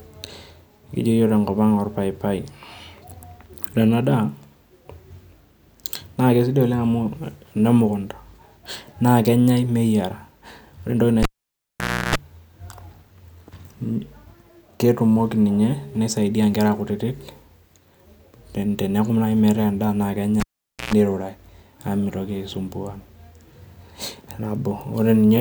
kijo iyiok te enkop ang' olpaipai. Ore ena dai naake aisidai oleng' amu emukunta, naa kenyai meyiera, ore entoki ketumoki ninye, naa keisaidia inkera kutiti teneaku naaji endaa naake enyai neirurai naa meitoki aisumbua nabo, ore ninye